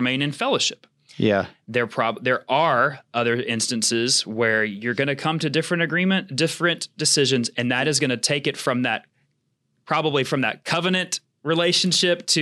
remain in fellowship yeah there prob there are other instances where you're going to come to different agreement different decisions and that is going to take it from that probably from that covenant relationship